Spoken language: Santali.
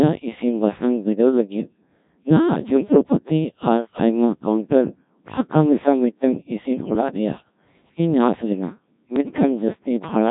ᱤᱧᱟᱹᱜ ᱤᱥᱤᱱᱼᱵᱟᱥᱟᱝ ᱵᱤᱰᱟᱹᱣ ᱞᱟᱹᱜᱤᱫ ᱱᱟᱦᱟᱜ ᱡᱚᱱᱛᱨᱚᱯᱟᱹᱛᱤ ᱟᱨ ᱟᱭᱢᱟ ᱠᱟᱣᱩᱱᱴᱟᱨ ᱯᱷᱟᱸᱠᱟ ᱢᱮᱥᱟ ᱢᱤᱫᱴᱟᱝ ᱤᱥᱤᱱ ᱚᱲᱟᱜ ᱨᱮᱭᱟᱜ ᱤᱧ ᱟᱥ ᱞᱮᱱᱟ, ᱢᱮᱱᱠᱷᱟᱱ ᱡᱟᱹᱥᱛᱤ ᱵᱷᱲᱟ